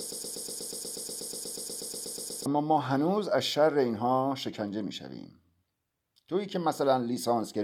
اما ما هنوز از شر اینها شکنجه میشویم تویی که مثلا لیسانس